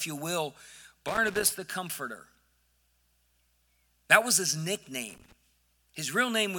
you will, Barnabas the Comforter. That was his nickname. His real name